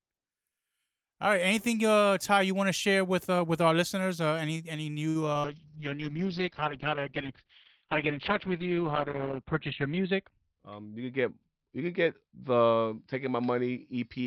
All right. Anything, uh, Ty, you want to share with uh, with our listeners? Uh, any any new uh, your new music? How to how to get in, how to get in touch with you? How to purchase your music? Um, you can get you can get the Taking My Money EP